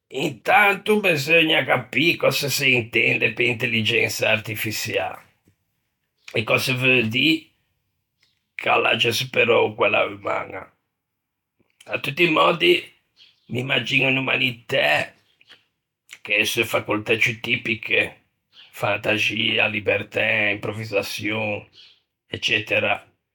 Intanto beseugna capî cöse se intende pe intelligensa artifiçiâ, e cöse veu dî ch'a l'agge superou quella umaña. À tutti i mòddi, m'imagiño unn'umanitæ che e seu facoltæ ciù tipiche, fantaxia, libertæ, improvvisaçion, eccetera,